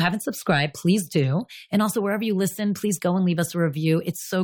haven't subscribed, please do. And also, wherever you listen, please go and leave us a review. It's so